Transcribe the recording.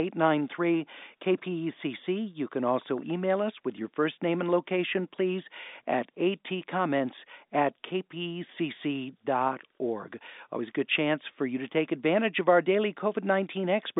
893 KPCC. You can also email us with your first name and location, please, at atcomments at kpcc.org. Always a good chance for you to take advantage of our daily COVID 19 expert.